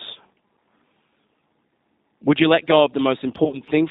Would you let go of the most important thing for